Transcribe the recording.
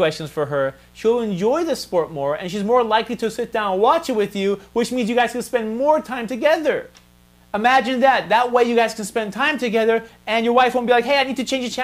questions for her, she'll enjoy the sport more and she's more likely to sit down and watch it with you, which means you guys can spend more time together. Imagine that. That way you guys can spend time together and your wife won't be like, hey, I need to change the channel,